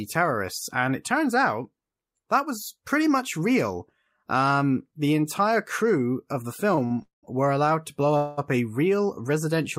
terrorists. And it turns out that was pretty much real. Um, the entire crew of the film were allowed to blow up a real residential